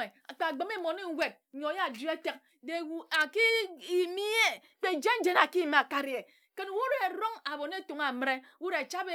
kpe agbime mmone nwed nyor ye aji etek de egu akiyimi ye kpe jen jen akiyim akari ye kin wud erong abon Etung amire wud echabe